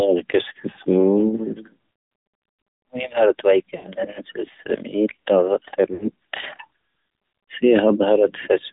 ʻⵎⵡⴽʃⵉ ⴽⵅⴰⵙoⵓ. ʻⵎⵡⴽʃⵉ ⵎⵡⴽʃⵉ ʻⴰⵉⴽⴰⴷ ⵏⴰⵏⵙⴻⵙⵙⴻⵎⵉⵍ ʻⵜⴰⴷⵍ ʻⵔoⵓⵜ. ʻⵙⴻⵀⴰⴷ ʻⵀⴰⴷ ʻⵀⴰⴷ ʻⴼⴰⵙoⵓ